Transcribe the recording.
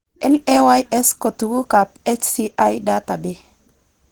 LAYS ko tugukab HCI databe